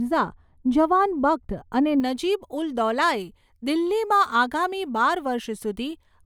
મિર્ઝા જવાન બખ્ત અને નજીબ ઉલ દૌલાએ દિલ્હીમાં આગામી બાર વર્ષ સુધી